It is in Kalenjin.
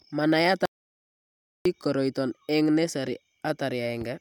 Manaiyat biik koroiton eng' nesire artery aeng'e